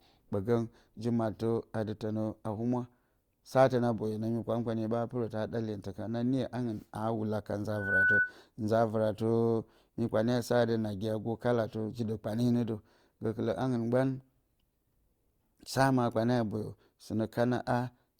Ɓǝgǝng ji-mattǝ a dɨ tǝnǝ a humwa. sa tǝna boyo nǝ mi kpan-kpanye ɓa pɨrǝ ta ɗa lyentǝ kan. Na niyo, angɨn aa wula ka nza vɨratǝ. Nza vɨratǝ, mi kpanye a sa atɨ, nagi a gwo-kalatǝ. jiɗǝ kpane nǝ dǝ. Gǝkɨlǝ angɨn mgban a makpane a boyo, sɨnǝ kana a